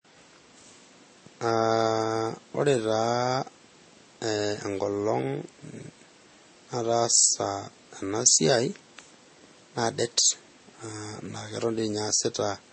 Aaa ore taa enkolong nataasa ena siai naa det naa keton dii ninye aasita